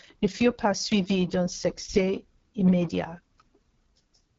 ne furent pas suivis d’un succès immédiat.